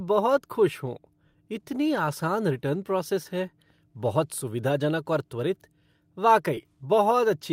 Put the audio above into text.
बहुत खुश हूँ, इतनी आसान रिटर्न प्रोसेस है, बहुत सुविधाजनक और त्वरित। वाकई बहुत अच्छी